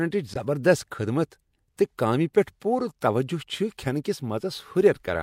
زبردست خدمت تہٕ کامِہ پیٹھ پورٕ توجہ چھ کھینہٕ کِس مزس اہُریر کران۔